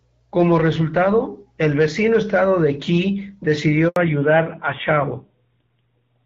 Como resultado, el vecino estado de Qi decidió ayudar a Zhao.